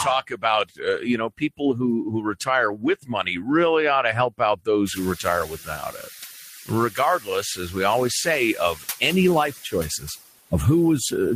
talk about uh, you know people who who retire with money really ought to help out those who retire without it regardless as we always say of any life choices of who was uh,